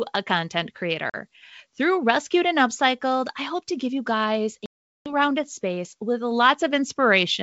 a content creator. Through Rescued and Upcycled, I hope to give you guys rounded space with lots of inspiration,